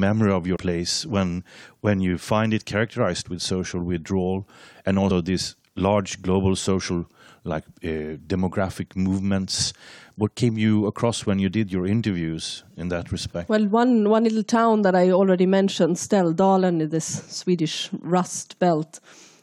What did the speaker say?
memory of your place when when you find it characterized with social withdrawal and also these large global social like uh, demographic movements what came you across when you did your interviews in that respect well one one little town that i already mentioned Ställdalen this swedish rust belt